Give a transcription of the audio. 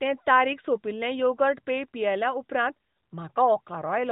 तें तारीख सोंपिल्लें योगर्ट पेय पियेल्या उपरांत म्हाका ओंकारो आयलो.